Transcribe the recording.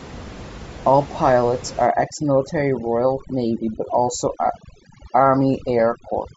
All pilots are ex-military Royal Navy but also Army Air Corps.